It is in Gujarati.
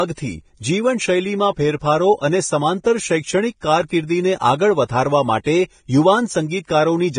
ભાગથી, જીવનશૈલીમાં ફેરફારો અને સમાંતર શૈક્ષણિક કારકિર્દીને આગળ વધારવા માટે યુવાન સંગીતકારોની